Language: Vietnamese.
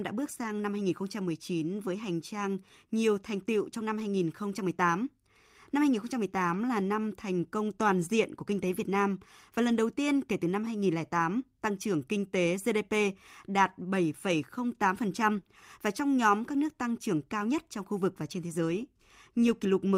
đã bước sang năm 2019 với hành trang nhiều thành tựu trong năm 2018. Năm 2018 là năm thành công toàn diện của kinh tế Việt Nam và lần đầu tiên kể từ năm 2008, tăng trưởng kinh tế GDP đạt 7,08% và trong nhóm các nước tăng trưởng cao nhất trong khu vực và trên thế giới nhiều kỷ lục mới